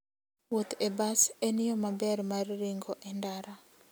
Wuoth e bas en yo maber mar ringo e ndara.